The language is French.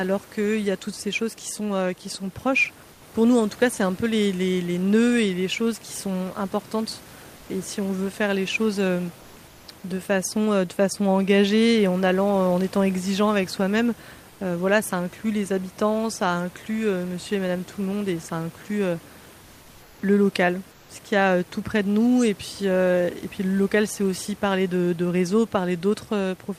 alors qu'il y a toutes ces choses qui sont, euh, qui sont proches. Pour nous, en tout cas, c'est un peu les, les, les, nœuds et les choses qui sont importantes. Et si on veut faire les choses de façon, euh, de façon engagée et en allant, euh, en étant exigeant avec soi-même. Euh, voilà, ça inclut les habitants, ça inclut monsieur et madame tout le monde et ça inclut le local, ce qu'il y a tout près de nous. Et puis, le local, c'est aussi parler de, réseau, parler d'autres